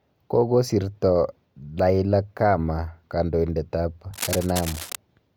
Kokosirto Dhlakama kandoindet ab RENAMO